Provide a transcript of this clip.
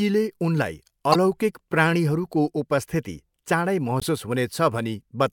उनलाई अलौकिक प्राणीहरूको उपस्थिति चाँडै महसुस हुनेछ भनी